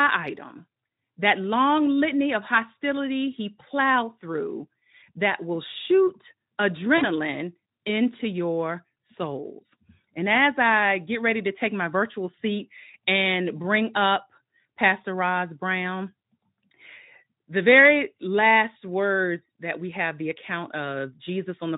by item, that long litany of hostility he plowed through that will shoot adrenaline into your souls. And as I get ready to take my virtual seat and bring up Pastor Roz Brown, the very last words that we have the account of Jesus on the